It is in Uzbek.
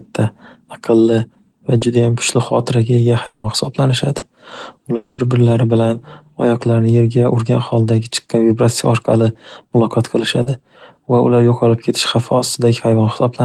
katta, aqlli va judayam kuchli xotiraga ega hisoblanishadi. bir-birlari bilan oyoqlarini yerga urgan holdagi chiqqan vibratsiya orqali muloqot qilishadi va ular yo'qolib ketish xafa ostidagi hayvon